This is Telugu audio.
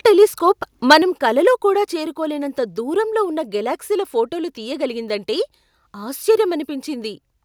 టెలిస్కోప్ మనం కలలో కూడా చేరుకోలేనంత దూరంలో ఉన్న గెలాక్సీల ఫోటోలు తియ్యగలిగిందంటే ఆశ్చర్యమనిపించింది!